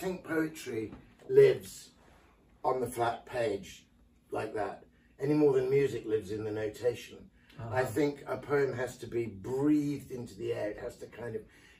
think poetry lives on the flat page like that any more than music lives in the notation. Uh -huh. I think a poem has to be breathed into the air. It has to kind of